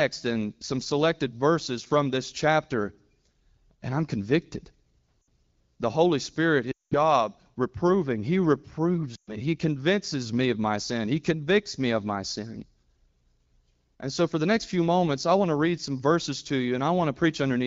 text and some selected verses from this chapter and I'm convicted. The Holy Spirit, His job, reproving, He reproves He convinces me of my sin. He convicts me of my sin. And so, for the next few moments, I want to read some verses to you, and I want to preach underneath